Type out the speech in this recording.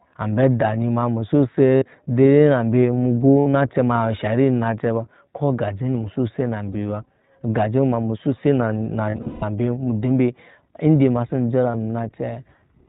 su set dee ambe mu gɔɔ onace ma a we ensha iri onacɛ no ko agaje ni emu su se na mbe mu dee ende ema si jara nu onace